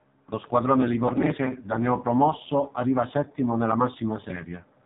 Lo squadrone livornese da neopromosso arriva settimo nella massima serie.